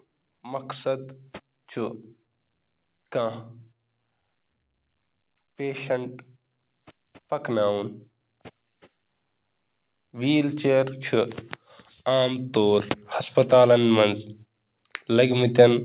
مقصد چُھ مٔریٖضن ہٕنٛدِ مدتہٕ خٲطرٕ